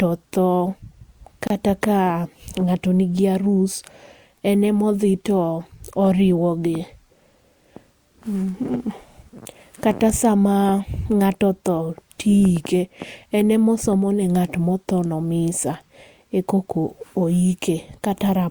otho, kata ka ng'ato nigi arus. En ema odhi to oriwo gi. Kata sama ng'ato otho tiike, en ema osomo ne ng'at ma otho no misa, e koka oike. Kata